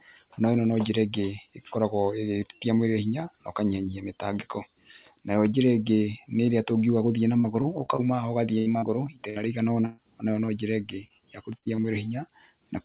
na ĩno no njĩra ĩngĩ ĩkoragwo ĩgĩtia mwĩrĩ hinya na ũkanyihanyihia mĩtangĩko. Nayo njĩra ĩngĩ nĩĩrĩa tũngiuga ya gũthie na magũrũ ũkauma haha ũgathie magũrũ itĩna rĩigana ũna iyo no njĩra ĩngĩ ya gwĩtia mwĩrĩ hinya na